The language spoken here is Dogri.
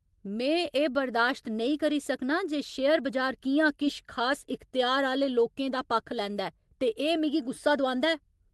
में एह् बर्दाश्त नेईं करी सकनां जे शेयर बजार कि'यां किश खास इख्तेयार आह्‌ले लोकें दा पक्ख लैंदा ऐ ते एह् मिगी गुस्सा दोआंदा ऐ।